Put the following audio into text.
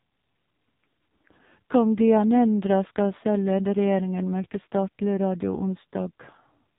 Kong Gyanendra skal selv lede regjeringen, meldte statlig radio onsdag.